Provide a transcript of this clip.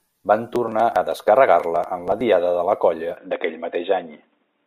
Van tornar a descarregar-la en la Diada de la Colla d'aquell mateix any.